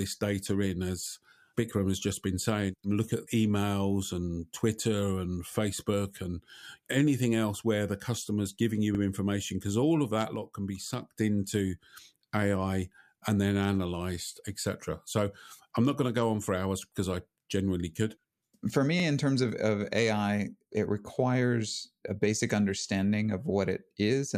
this data in as Bikram has just been saying, look at emails and Twitter and Facebook and anything else where the customer's giving you information because all of that lot can be sucked into AI and then analyzed, etc. So I'm not going to go on for hours because I genuinely could, for me, in terms of, of AI, it requires a basic understanding of what it is